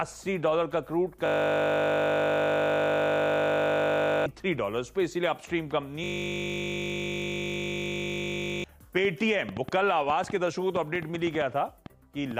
80 dollar का crude कल 83 dollars पे इसीलिए अपस्ट्रीम कंपनीज पेटीएम वो कल आवाज के दर्शकों को तो अपडेट मिली गया था कि